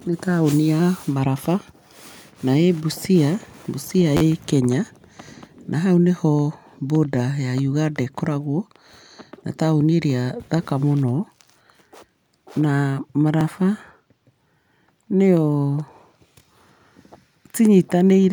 Nĩ taũni ya maraba, na ĩ Busia. Busia ĩ Kenya, na hau nĩho border ya Ũganda ĩkoragwo, na taũni ĩrĩa thaka mũno, na maraba nĩo cinyitanĩire